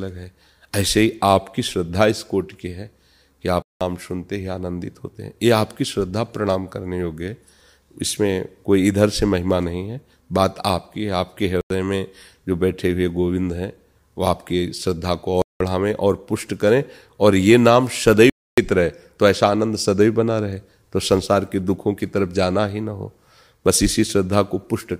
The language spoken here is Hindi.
अलग है ऐसे ही आपकी श्रद्धा इस कोट की है कि आप नाम सुनते ही आनंदित होते हैं ये आपकी श्रद्धा प्रणाम करने योग्य है इसमें कोई इधर से महिमा नहीं है बात आपकी है आपके हृदय में जो बैठे हुए गोविंद हैं वो आपकी श्रद्धा को बढ़ावें और पुष्ट करें और ये नाम सदैव स्थित रहे तो ऐसा आनंद सदैव बना रहे तो संसार के दुखों की तरफ जाना ही ना हो बस इसी श्रद्धा को पुष्ट